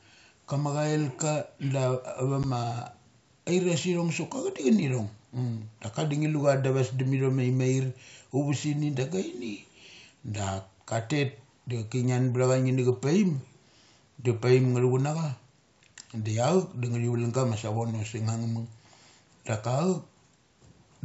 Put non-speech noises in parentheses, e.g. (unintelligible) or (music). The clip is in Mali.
Kama cailka da a avama airas ithong sok a chadichinithong (unintelligible) dak ka da ngi lu cha da avas ithom da inmair. Uvasini da gaini dak katet doki ngian bthacha kanacha paim, da paim nga thuchun na cha di chuk dinga thi valunng masa vono sung achummung. Daka auk